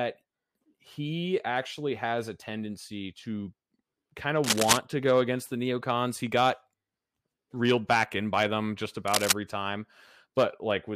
that he actually has a tendency to kind of want to go against the neocons. He got reeled back in by them just about every time. But like with